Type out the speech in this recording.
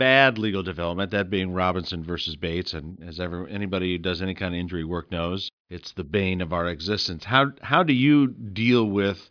bad legal development, that being Robinson versus Bates. And as ever, anybody who does any kind of injury work knows, it's the bane of our existence. How, how do you deal with